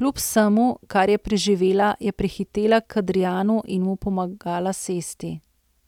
Kljub vsemu, kar je preživela, je prihitela k Adrijanu in mu pomagala sesti.